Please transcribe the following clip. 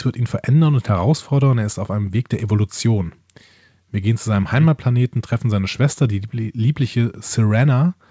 wird ihn verändern und herausfordern. Er ist auf einem Weg der Evolution. Wir gehen zu seinem Heimatplaneten, treffen seine Schwester, die liebliche Serena,